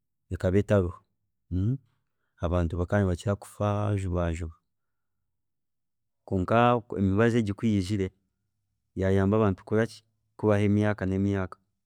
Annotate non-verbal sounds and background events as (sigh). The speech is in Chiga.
ekaba etariho, (hesitation) abantu bakaba nibakira kufwa juba juba kwonka emibazi kuyiijire yayamba abantu kukora ki kubaho emyaaka nemyaaka